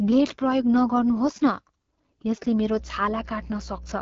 Blade प्रयोग नगर्नुहोस् न। यसले मेरो छाला काट्न सक्छ।